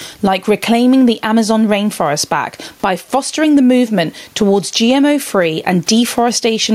like reclaiming the Amazon rainforest back by fostering the movement towards GMO free and deforestation